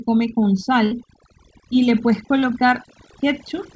come con sal, y le puedes colocar ketchup